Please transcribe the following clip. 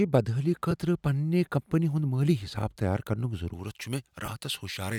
بدحٲلی خٲطرٕ پننہ کمپنی ہُند مٲلی حساب تیار کرنک ضروٗرت چھُ مےٚ راتس ہشارے